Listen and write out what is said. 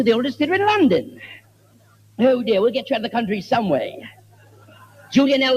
of the oldest theater in London. Oh dear, we'll get you out of the country some way. Julian